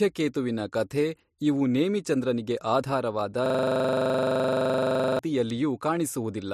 ಇಭ್ಯಕೇತುವಿನ ಕಥೆ ಇವು ನೇಮಿಚಂದ್ರನಿಗೆ ಆಧಾರವಾದ ಕೃತಿಯಲ್ಲಿಯೂ ಕಾಣಿಸುವುದಿಲ್ಲ.